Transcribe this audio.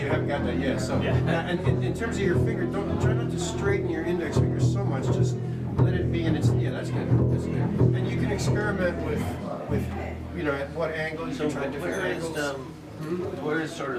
you haven't got that yet. So, yeah. and in, in terms of your finger, don't try not to straighten your index finger so much. Just let it be, and it's yeah, that's good. That's good. And you can experiment with with, you know, at what angles so you try different where angles. Is, um, hmm? Where is sort